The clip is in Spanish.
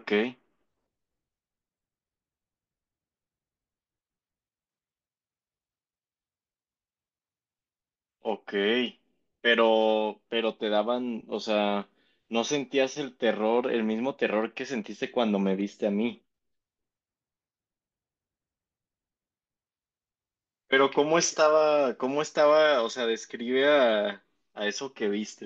ok, ok. Pero, pero te daban, o sea, no sentías el terror, el mismo terror que sentiste cuando me viste a mí. Pero ¿cómo estaba, cómo estaba, o sea, describe a, a eso que viste,